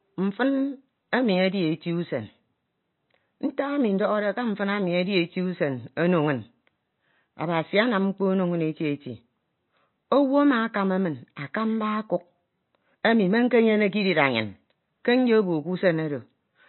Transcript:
Mfin ami edi eti usen. Ntak emi ndọhọde ke mfin ami edi eti osen ono inñ. Abasi anam mkpo ono inñ eti eti. Owu ama akama min akamba ọkuk emi me nkanyeneke idirianyin ke nyebo ke usen oro.